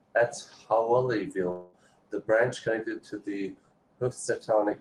At Hawleyville, the branch connected to the Housatonic